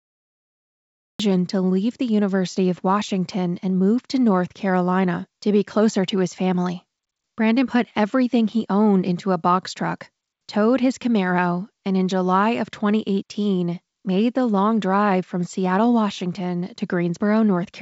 decision to leave the University of Washington and move to North Carolina to be closer to his family. Brandon put everything he owned into a box truck, towed his Camaro, and in July of 2018, made the long drive from Seattle, Washington to Greensboro, North